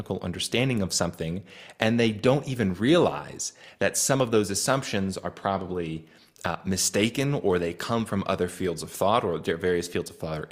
understanding of something, and they don't even realize that some of those assumptions are probably uh, mistaken or they come from other fields of thought or various fields of thought are